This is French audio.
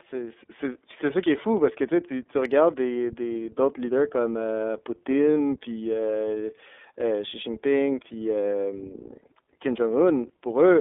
c'est c'est- puis c'est ça qui est fou parce que tu sais, tu tu regardes des, des, d'autres leaders comme euh, Poutine, puis euh, euh, Xi Jinping, puis euh, Kim Jong-un. Pour eux,